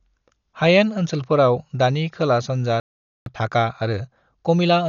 हायेन ओनसोलफोराव दानि खोला-सानजा ढाका आरो कोमिला